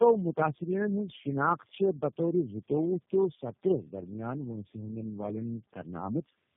گو٘ ، مُتٲثِریٖنن ہِنٛز شِناخت چھےٚ بطور زُتۄوہُ تہٕ ستتٔرہ درمِیان وٲنٛسہِ ہنٛدین والین ہندِ کرنہٕ آمٕژ،